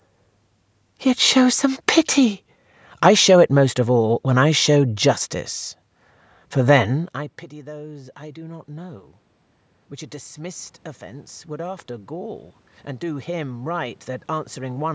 Yet show some pity. I show it most of all when I show justice. For then I pity those I do not know, which a dismissed offence would after gall, and do him right that answering one